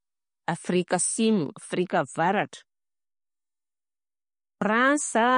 Afrika Asimo, Afrika Avaratra, Fransa